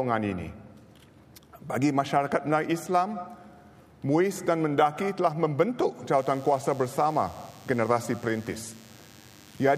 ini. Bagi masyarakat Melayu Islam, MUIS dan MENDAKI telah membentuk jawatan kuasa bersama generasi perintis. Ia